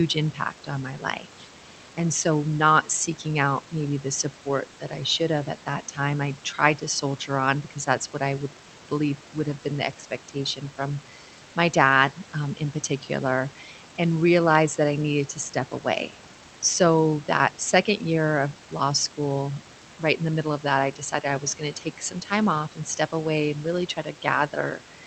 impact on my life. And so, not seeking out maybe the support that I should have at that time, I tried to soldier on because that's what I would believe would have been the expectation from my dad um, in particular, and realized that I needed to step away. So, that second year of law school, right in the middle of that, I decided I was going to take some time off and step away and really try to gather